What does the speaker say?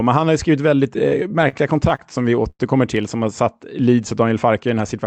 Men han har skrivit väldigt eh, märkliga kontrakt som vi återkommer till, som har satt Leeds och Daniel Farke i den här